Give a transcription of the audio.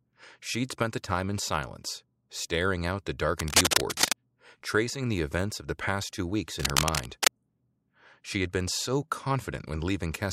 She'd spent the time in silence, staring out the darkened viewports, tracing the events of the past two weeks in her mind. She had been so confident when leaving